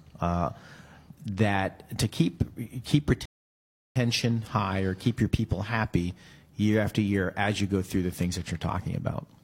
uh, that to keep keep retention high or keep your people happy year after year as you go through the things that you're talking about?